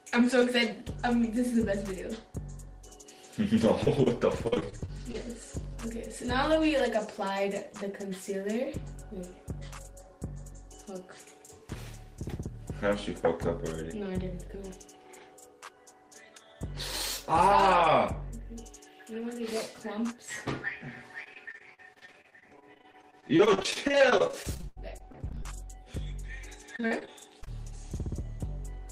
I'm so excited. I um, mean, this is the best video. no, what the fuck? Yes. Okay, so now that we like applied the concealer, wait, fuck. Now she fucked up already. No, I didn't. Come here. Ah! You know when they get clumps? Yo, chill! There. Come here.